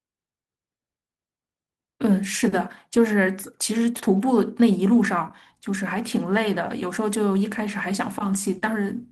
嗯，是的，就是其实徒步那一路上就是还挺累的，有时候就一开始还想放弃，但是